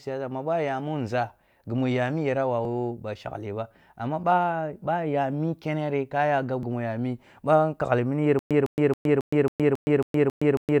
siyasa, ma ɓoh a ya mun nȝah ghi mu ya mi yara yar aba shakleba, amma ɓoh aya ɓoh aya mi keneri ka ya kab ghi yana mi, ɓoh nkaghli mini yar ni,